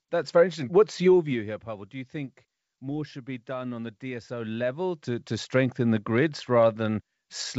That's very interesting. What's your view here, Pavel? Do you think more should be done on the DSO level to, to strengthen the grids rather than